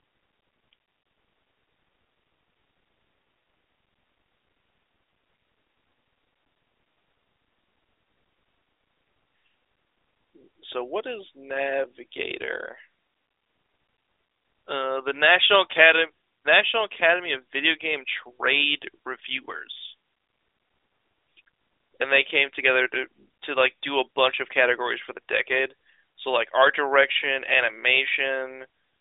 So what is Navigator? Uh, the National Academy National Academy of Video Game Trade Reviewers. and they came together to to like do a bunch of categories for the decade. So like art direction, animation,